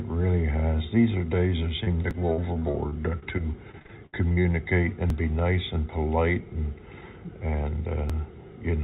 really has. These are days that seem to go overboard to communicate and be nice and polite and, and uh, you